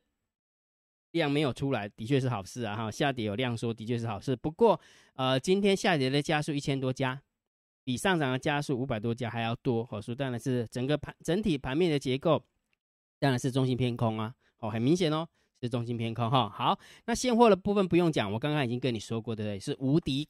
量没有出来，的确是好事啊哈，下跌有量说的确是好事。不过呃，今天下跌的家数一千多家，比上涨的家数五百多家还要多，好，说当然是整个盘整体盘面的结构当然是中性偏空啊，好，很明显哦。是中心偏空哈，好，那现货的部分不用讲，我刚刚已经跟你说过，对不对？是无敌